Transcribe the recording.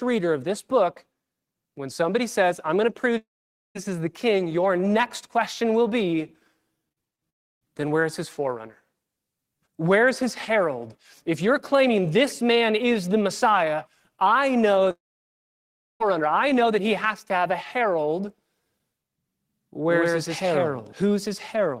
reader of this book, when somebody says, I'm going to prove is the king, your next question will be, then where is his forerunner? Where is his herald? If you're claiming this man is the Messiah, I know forerunner. I know that he has to have a herald. Where's his herald? Who's his herald?